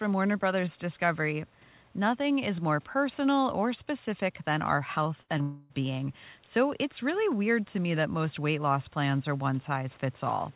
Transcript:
from Warner Brothers Discovery. Nothing is more personal or specific than our health and being. So it's really weird to me that most weight loss plans are one size fits all.